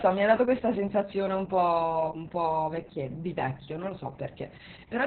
so, mi ha dato questa sensazione un po', un po' vecchie- di vecchio, non lo so perché. Però